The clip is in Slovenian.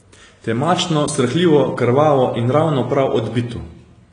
Temačno, srhljivo, krvavo in ravno prav odbito.